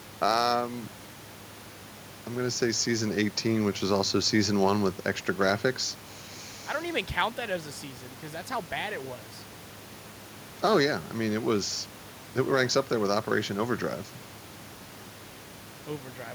Um, I'm gonna say season 18, which was also season one with extra graphics. I don't even count that as a season because that's how bad it was. Oh yeah, I mean it was. It ranks up there with Operation Overdrive. Overdrive